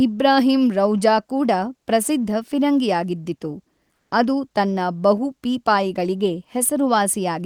ಇಬ್ರಾಹಿಂ ರೌಜಾ ಕೂಡ ಪ್ರಸಿದ್ಧ ಫಿರಂಗಿಯಾಗಿದ್ದಿತು, ಅದು ತನ್ನ ಬಹು-ಪೀಪಾಯಿಗಳಿಗೆ ಹೆಸರುವಾಸಿಯಾಗಿತ್ತು.